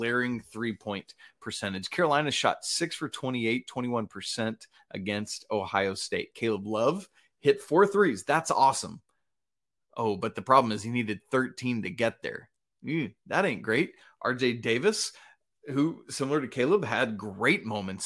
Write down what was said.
glaring three point percentage. Carolina shot six for 28, 21% against Ohio State. Caleb Love hit four threes. That's awesome. Oh, but the problem is he needed 13 to get there. Mm, that ain't great. RJ Davis, who similar to Caleb had great moments